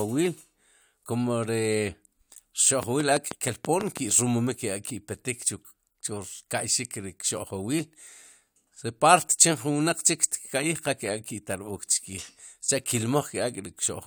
kum ri rxojwil ak' kelpoon ki'rumumik ke ri ak' ki petik chu rka'yxik ri kxo'jwil, si aparte chin jun wnaq chik xtka'yij qa ke ak'ki'tarb'ook chkiij, si cha' kilmaj ke'ak' ri kxo'jwil